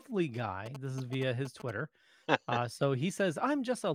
guy. This is via his Twitter. Uh, so he says, I'm just a